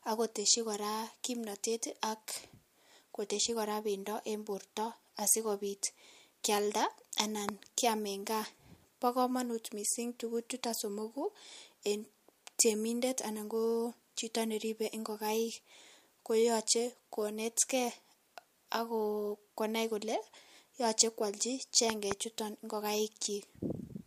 akoteshi koraa kimnotet akotehi koraa bendo asikobit kialda anan kiam en kaa bokomonut missing' tuguchuton somoku en teminnet anan kochito neribe ingokaik koyoche konetgee akonai kole yovhe kwolchi chengechuton ingokaikyik.